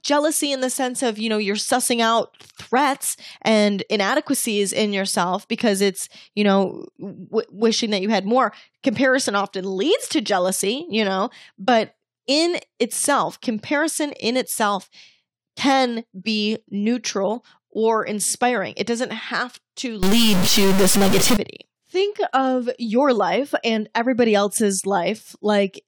jealousy in the sense of, you know, you're sussing out threats and inadequacies in yourself because it's, you know, w- wishing that you had more. Comparison often leads to jealousy, you know, but in itself, comparison in itself can be neutral or inspiring. It doesn't have to lead to this negativity. Think of your life and everybody else's life like